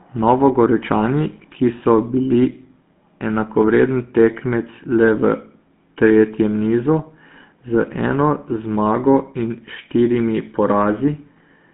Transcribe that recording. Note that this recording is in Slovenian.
Novogoričani, ki so bili enakovreden tekmec le v tretjem nizu, z eno zmago in štirimi porazi